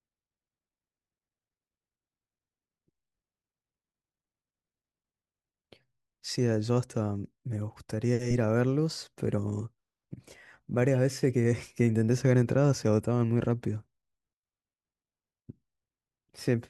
Sí, a- yo hasta me gustaría ir a verlos, pero varias veces que, que intenté sacar entradas se agotaban muy rápido. Sí,